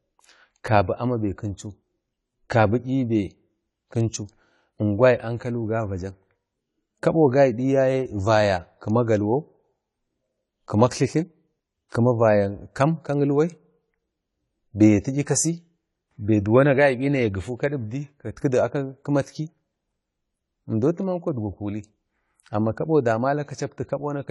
kabi ama bai kinchu, kabi'yi bai kinchu, ingwai ankalu gavajak kabo gai biyaye vaya kima galwau, kima uktli tilin, kima vayak kam kak ilwai be yati'yi kasi bai diwon a gai bina ya gifu ka dibdi katkidu akak kimatki mdau atiyau idgwa kuli amma kabo damala kichaptu kabo